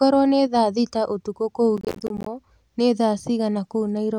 ni thaa thĩta ũtũkũ kũũ gĩthũmo ni thaa cĩĩgana kũũ naĩrobĩ